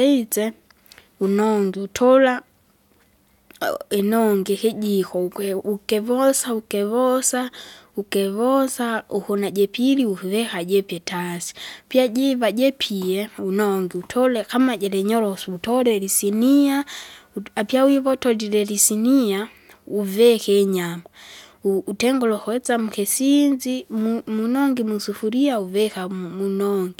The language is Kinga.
ukolelitse, unongi utola, inongi ikijiko ukwe ukivosa ukivosa, ukivosa ukuna jipili ukuvika jipye tasi, pyajiva jipie unongi utole kama jirinyorosu, utolele isinia, utu- apyawivo utolile lisinia, uvike inyama, u- utengure ukuwesa mukisinzi mu- munongi musufuria uvika mu- munongi.